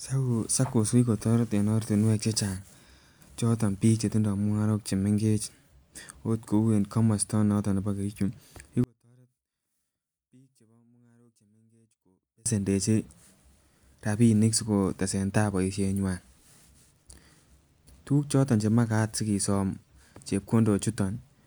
SACCO, SACCOS ko kikotoret en ortinwek chechang choton bik chetindo mungarok chemenkech ot kou en komosto noton nebo kericho ko kikotoret bik chebo mungarok chemenkech kobesendechi rabinik sikotesentai boishenywan. Tukuk chiton chemakat sisom chepkondok choton